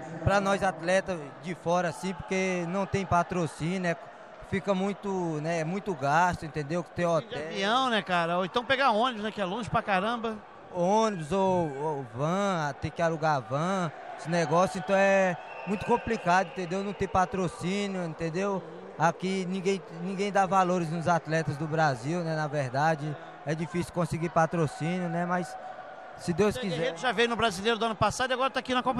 para nós atletas de fora assim, porque não tem patrocínio, né? fica muito, né, é muito gasto, entendeu? Que tem hotel. De avião, né, cara? Ou então pegar ônibus, né, que é longe pra caramba. Ônibus ou, ou van, ah, tem que alugar van, esse negócio, então é muito complicado, entendeu? Não ter patrocínio, entendeu? Aqui ninguém, ninguém dá valores nos atletas do Brasil, né, na verdade. É difícil conseguir patrocínio, né, mas se Deus quiser. já veio no Brasileiro do ano passado e agora tá aqui na Copa